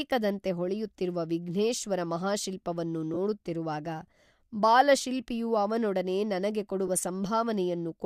ಸ್ಫಟಿಕದಂತೆ ಹೊಳೆಯುತ್ತಿರುವ ವಿಘ್ನೇಶ್ವರ ಮಹಾಶಿಲ್ಪವನ್ನು ನೋಡುತ್ತಿರುವಾಗ ಬಾಲಶಿಲ್ಪಿಯು ಅವನೊಡನೆ ನನಗೆ ಕೊಡುವ ಸಂಭಾವನೆಯನ್ನು